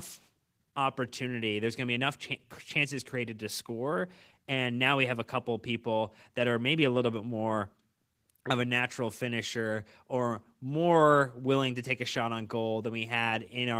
opportunity. There's going to be enough ch- chances created to score. And now we have a couple people that are maybe a little bit more of a natural finisher or more willing to take a shot on goal than we had in